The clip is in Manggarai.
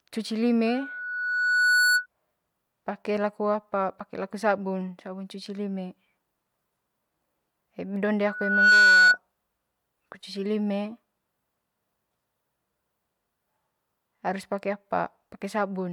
cuci lime pake laku apa pake laku sabun cuci lime eme donde aku eme ngo'o cuci lime harus pake apa pake sabun